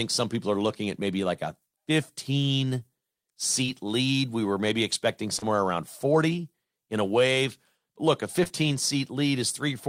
some people are looking at maybe like a 15 seat lead. We were maybe expecting somewhere around 40 in a wave. Look, a 15 seat lead is three, or four